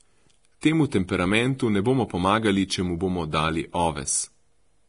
Temu temperamentu ne bomo pomagali, če mu bomo dali oves.